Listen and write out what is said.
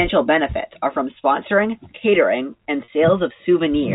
benefits are from sponsoring, catering and sales of souvenirs.